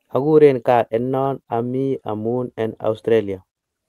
Aguren gaa en non ami amun en australia.